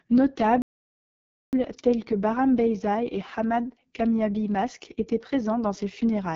Notables tels que Bahram Beyzai et Ahmad Kamyabi Mask étaient présents dans ses funérailles.